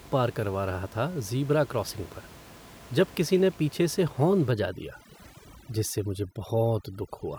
पार करवा रहा था ज़ीब्रा क्रॉसिंग पर जब किसी ने पीछे से हॉर्न बजा दिया, जिससे मुझे बहुत दुख हुआ।